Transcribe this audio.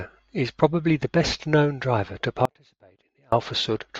is probably the best-known driver to Alfasud